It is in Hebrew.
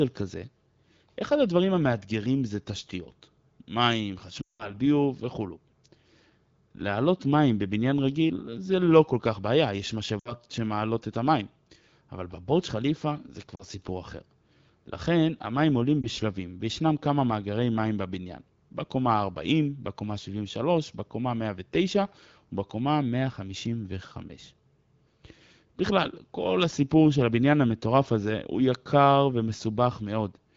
כזה, אחד הדברים המאתגרים זה תשתיות. מים, חשמל, ביוב וכולו. להעלות מים בבניין רגיל זה לא כל כך בעיה, יש משאבות שמעלות את המים. אבל בבורג' חליפה זה כבר סיפור אחר. לכן המים עולים בשלבים, וישנם כמה מאגרי מים בבניין. בקומה 40, בקומה 73, בקומה 109 ובקומה 155. בכלל, כל הסיפור של הבניין המטורף הזה הוא יקר ומסובך מאוד.